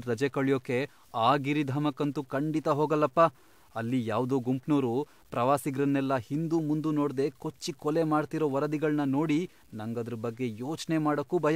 ರಜೆ ಕಳ್ಯೋಕೆ ಆ ಗಿರಿಧಾಮಕ್ಕಂತೂ ಖಂಡಿತ ಹೋಗಲ್ಲಪ್ಪ. ಅಲ್ಲಿ ಯಾವ್ದೋ ಗುಂಪ್ನೋರು ಪ್ರವಾಸಿಗ್ರನ್ನೆಲ್ಲ ಹಿಂದುಮುಂದು ನೋಡ್ದೇ ಕೊಚ್ಚಿ ಕೊಲೆ ಮಾಡ್ತಿರೋ ವರದಿಗಳ್ನ ನೋಡಿ ನಂಗದ್ರ್ ಬಗ್ಗೆ ಯೋಚ್ನೆ ಮಾಡಕ್ಕೂ ಭಯ